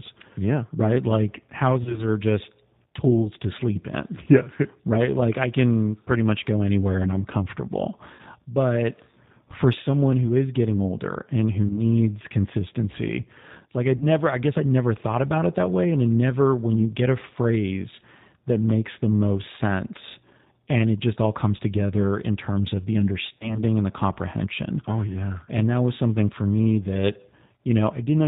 Yeah. Right. Like houses are just tools to sleep in. Yeah. right. Like I can pretty much go anywhere and I'm comfortable. But for someone who is getting older and who needs consistency, like I'd never, I guess I'd never thought about it that way. And it never, when you get a phrase that makes the most sense and it just all comes together in terms of the understanding and the comprehension. Oh, yeah. And that was something for me that, you know, I didn't